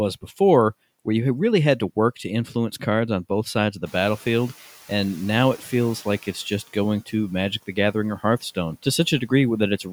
was before, where you really had to work to influence cards on both sides of the battlefield, and now it feels like it's just going to Magic the Gathering or Hearthstone to such a degree that it's